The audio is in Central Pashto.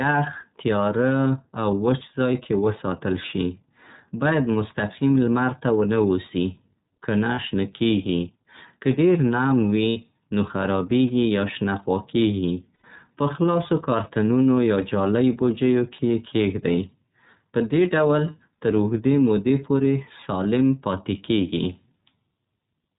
یخ، تیاره او وچ ځای کې وساتل شي. باید مستقیم لمر ته ونه اوسي، کنه شنه کېږي. که ډېر نم وي، نو خرابیږي یا شنه خوا کېږي. په خلاصو کارتنونو یا جالۍ بوجیو کې یې کیږدئ. په دې ډول تر اوږدې مودې پورې سالم پاتې کېږي.